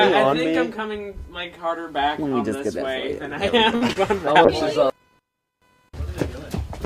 Yeah, I think me? I'm coming like harder back on this way than I am How much is